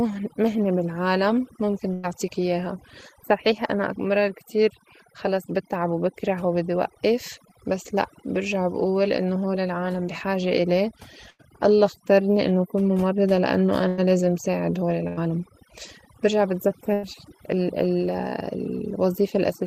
مهن مهنة بالعالم مُمكن تعطيكي إياها، صحيح أنا أمرار كتير خلص بتعب و بكره وبدّي وئّف بس لاء برجع بئول إنّو هول العالم بي حاجة إلي الله اخترني إنّو كون مُمرّضة لإنّو أنا لازم ساعد هول العالم برجع بتزكّر ال- ال- الوظيفة